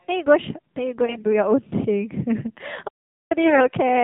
then you go sho~ then you go and do your own things nobody will